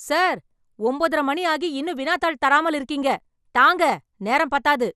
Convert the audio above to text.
Sir ! ஒன்பதரை மணி ஆகி இன்னும் வினாத்தாள் தராமல் இருக்கீங்க ? தாங்க , நேரம் பத்தாது.